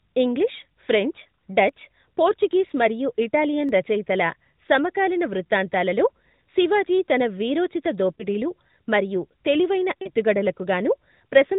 English, French, Dutch, Portuguese మరియు Italian రచయితల సమకాలీన వృత్తాంతాలలో, శివాజీ తన వీరోచిత దోపిడీలు మరియు తెలివైన ఎత్తుగడలకు గాను